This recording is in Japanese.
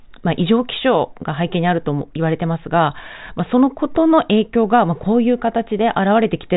まあ、異常気象が背景にあるとも言われてますが、まあ、そのことの影響が、まあ、こういう形で現れてきて